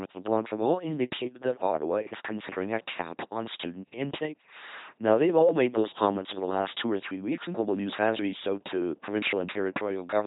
LeBlanc have all indicated that Ottawa is considering a cap on student intake. Now, they've all made those comments for the last two or three weeks, and Global News has reached out to provincial and territorial